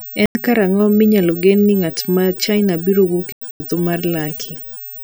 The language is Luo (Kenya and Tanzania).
En karang’o ma inyalo geno ni ng’at ma China biro wuok podho mar Lucky?